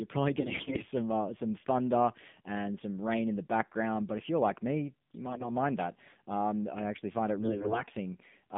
probably going to hear some uh, some thunder and some rain in the background. But if you're like me, you might not mind that. Um, I actually find it really relaxing.